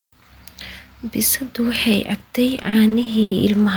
Bisadu waxay cabtay caanihii ilmaha